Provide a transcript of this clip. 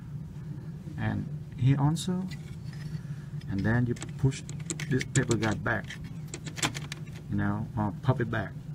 and here also and then you push this paper guy back you know or pop it back